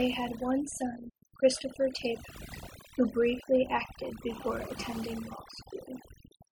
They had one son, Christopher Tayback, who briefly acted before attending law school.